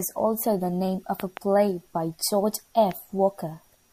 is also the name of a play by George F. Walker.